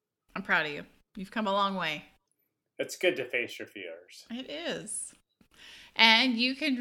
I'm proud of you. You've come a long way. It's good to face your fears. It is, and you can